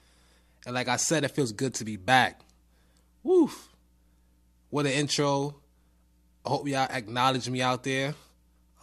And like I said, it feels good to be back. Woof. What an intro. I hope y'all acknowledge me out there.